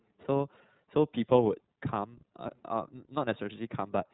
so so people would come uh um not necessarily come but